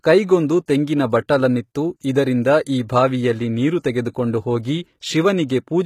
ಕೈಗೊಂದು ತೆಂಗಿನ ಬಟ್ಟಲನ್ನಿತ್ತು ಇದರಿಂದ ಈ ಭಾವಿಯಲ್ಲಿ ನೀರು ತೆಗೆದುಕೊಂಡು ಹೋಗಿ ಶಿವನಿಗೆ